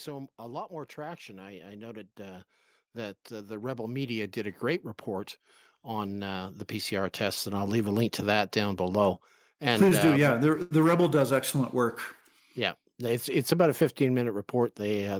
so a lot more traction. I, I noted uh, that uh, the Rebel Media did a great report on uh, the PCR tests, and I'll leave a link to that down below. And please do, uh, yeah, the the Rebel does excellent work. Yeah, it's it's about a fifteen minute report. They uh,